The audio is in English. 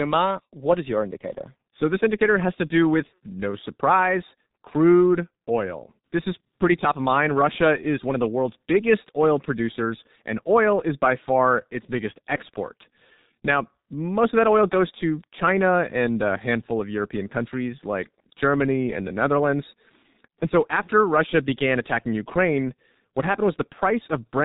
Ma, what is your indicator? So, this indicator has to do with, no surprise, crude oil. This is pretty top of mind. Russia is one of the world's biggest oil producers, and oil is by far its biggest export. Now, most of that oil goes to China and a handful of European countries like Germany and the Netherlands. And so after Russia began attacking Ukraine, what happened was the price of Brent